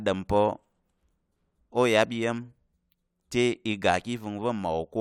ɗom pa̱ o yap iya̱m te i ga ká̱ iva̱ngva̱ mmawo